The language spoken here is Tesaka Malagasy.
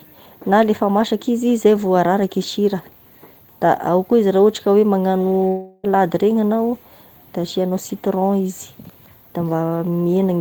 na lefa masaky izy zay vao araraky sira, da ao koa izy raha ohatry ka hoe magnano salade regny agnao, de asiagnao citron izy, da mba mihena